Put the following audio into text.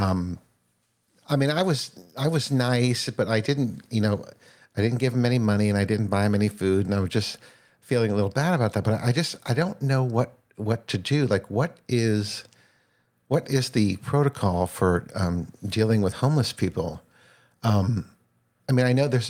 um, I mean, I was, I was nice, but I didn't, you know, I didn't give him any money and I didn't buy him any food. And I was just, feeling a little bad about that, but I just I don't know what what to do. Like, what is what is the protocol for um, dealing with homeless people? Um, I mean, I know there's